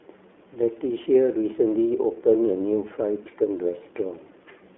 Letitia recently opened a new Fried Chicken restaurant